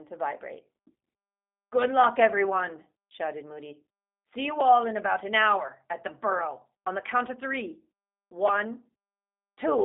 to vibrate. Good luck, everyone, shouted Moody. See you all in about an hour at the burrow on the count of three. One, two,